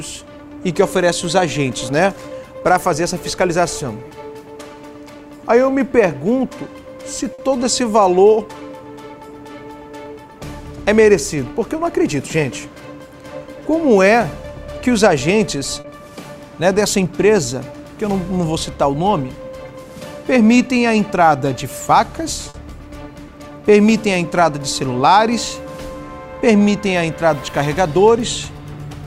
e que oferece os agentes, né, para fazer essa fiscalização. Aí eu me pergunto se todo esse valor é merecido, porque eu não acredito, gente. Como é que os agentes né, dessa empresa, que eu não, não vou citar o nome, permitem a entrada de facas, permitem a entrada de celulares, permitem a entrada de carregadores,